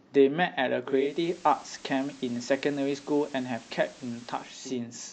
they met at a creative arts camp in Secondary School and have kept in touch since